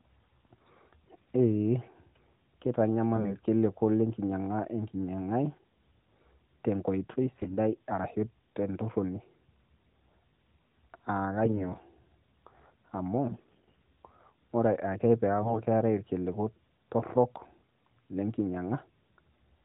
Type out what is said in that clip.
Eee kitanyamal irkiliku lenkinyiang`a enkinyiang`a ai tenkoitoi sidai arashu tentorroni aa kanyio? amu ore ake peeku keetay irkiliku torrok lenkiny`ang`a